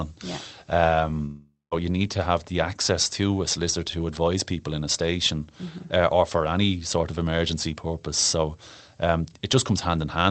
yeah. um, you need to have the access to a solicitor to advise people in a station mm-hmm. uh, or for any sort of emergency purpose so um, it just comes hand in